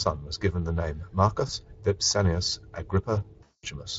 son was given the name Marcus Vipsanius Agrippa Postumus.